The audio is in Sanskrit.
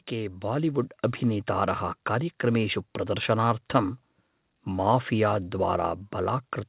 बालिवुड्अभिनेतारः कार्यक्रमेषु प्रदर्शनार्थं माऴियाद्वारा बलात्कृताः।